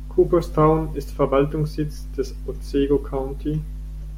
Cooperstown ist Verwaltungssitz des Otsego County